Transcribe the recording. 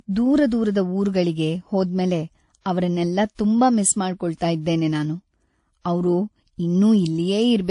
ದೂರದೂರದ ಊರುಗಳಿಗೆ ಹೋದ್ಮೇಲೆ ಅವ್ರನ್ನೆಲ್ಲ ತುಂಬಾ ಮಿಸ್ ಮಾಡ್ಕೊಳ್ತಾ ಇದ್ದೇನೆ ನಾನು. ಅವ್ರು ಇನ್ನೂ ಇಲ್ಲಿಯೇ